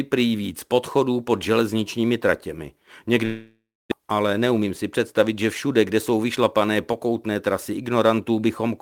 prý víc podchodů pod železničními tratěmi. Někde ale neumím si představit, že všude, kde jsou vyšlapané pokoutné trasy ignorantů, bychom